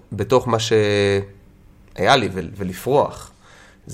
בתוך מה שהיה לי ולפרוח.